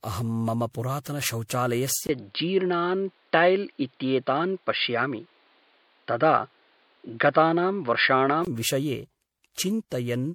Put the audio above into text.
अहं मम पुरातनशौचालयस्य जीर्णान् टैल् इत्येतान् पश्यामि, तदा गतानां वर्षाणां विषये चिन्तयन्